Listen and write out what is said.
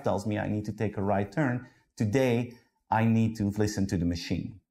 tells me I need to take a right turn, today I need to listen to the machine